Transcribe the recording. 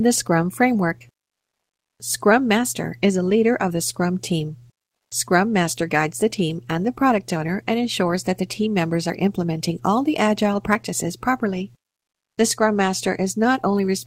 the Scrum framework. Scrum Master is a leader of the Scrum team. Scrum Master guides the team and the product owner and ensures that the team members are implementing all the agile practices properly. The Scrum Master is not only